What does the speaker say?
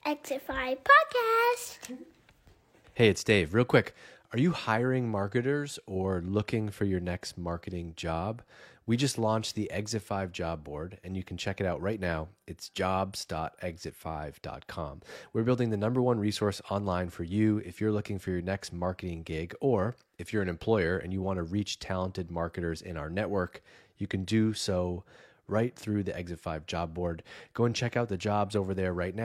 XFI podcast. Hey, it's Dave. Real quick, are you hiring marketers or looking for your next marketing job? We just launched the Exit 5 job board, and you can check it out right now. It's jobs.exit5.com. We're building the number one resource online for you if you're looking for your next marketing gig, or if you're an employer and you want to reach talented marketers in our network, you can do so right through the Exit 5 job board. Go and check out the jobs over there right